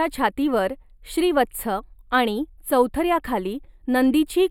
छातीवर श्रीवत्स आणि चौथऱ्याखाली नंदीची